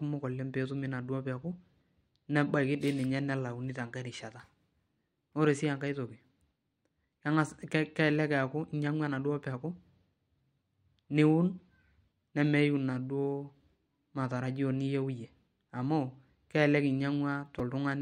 kumok oleng petumi naduo peku, nebaiki di ninye nelauni tenkae rishata. Ore si enkae toki, keng'as kelelek eeku inyang'ua enaduo peku, niun nemeyu inaduo matarajio niyieu iyie. Amu, kelelek inyang'ua toltung'ani